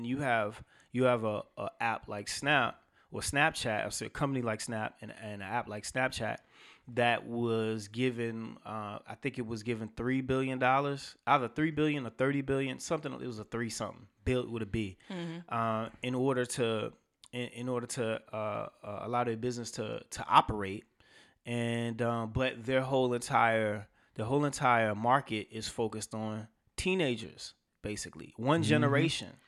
you have you have a, a app like Snap or Snapchat, so a company like Snap and, and an app like Snapchat that was given uh, i think it was given three billion dollars either three billion or 30 billion something it was a three something bill with a b mm-hmm. uh, in order to in, in order to uh, allow their business to to operate and um, but their whole entire the whole entire market is focused on teenagers basically one mm-hmm. generation